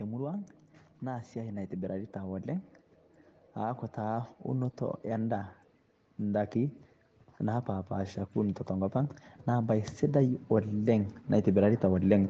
temurua aang naa siai naitibirareita oleng aaku taa unotoo ee ndaa , ndakii napapaasha kuunito te nkopang naa mbai sidai oleng naitibirareitaa